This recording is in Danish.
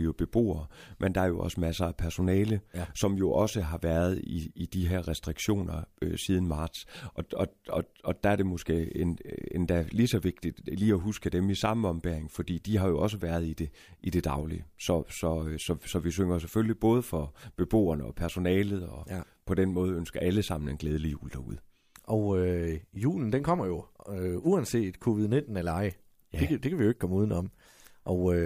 jo beboere, men der er jo også masser af personale, ja. som jo også har været i, i de her restriktioner øh, siden marts. Og, og, og, og der er det måske en, endda lige så vigtigt lige at huske dem i samme ombæring, fordi de har jo også været i det, i det daglige. Så, så, øh, så, så vi synger selvfølgelig både for beboerne og personalet, og ja. på den måde ønsker alle sammen en glædelig jul derude. Og øh, julen, den kommer jo, øh, uanset covid-19 eller ej. Ja. Det, det kan vi jo ikke komme udenom. Og